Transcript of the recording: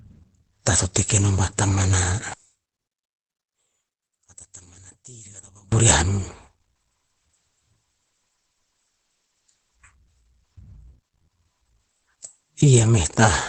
tah to teke nom ba tamana, a tatamana ti rakah to vavurian non, ia meh tah